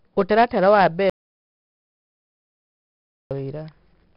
Ũtaratara wa mbeca wĩra.